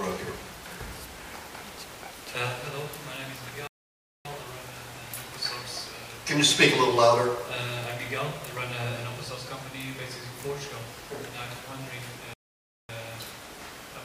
row here. Uh, hello, my name is Miguel. I run an uh, open source. Uh, Can you speak a little louder? Uh, I'm Miguel. I run an open source company based in Portugal. And I'm wondering